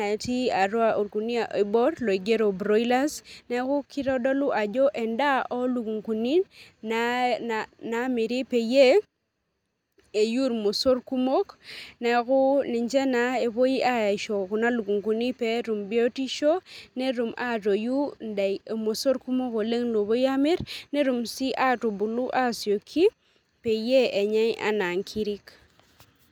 natii orkunia oibor oigero broillers neaku kitodolu ajo endaa olukunguni namiri peyie eyiu irmosor kumok neaku ninche ta epuoi aisho kuna lukunguni petum biotisho netum atoyi irmosor kumok opuoi amir peyieul enyae anaa nkirik.